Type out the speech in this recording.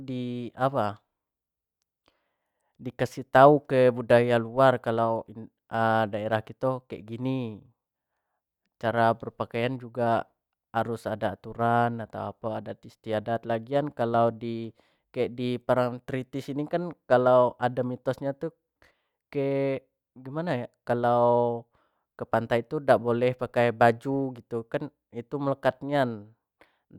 di apa dikasih tahu ke budaya luar kalau daerah itu kayak gini cara berpakaian juga harus ada aturan atau apa adat istiadat lagian kalau di parangtritis ini kan kalau ada mitosnya tuh kayak gimana ya kalau ke pantai itu tidak boleh pakai baju gitu kan itu melekatnya